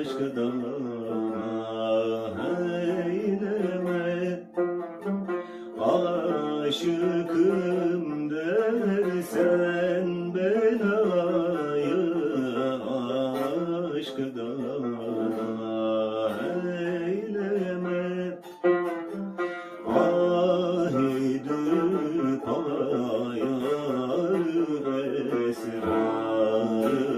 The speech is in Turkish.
eyleme Aşıkım dersen belayı aşkdan